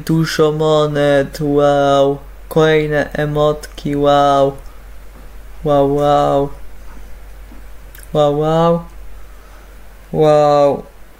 dużo monet, wow. Kolejne emotki, wow. Wow, wow. Wow, wow. Wow.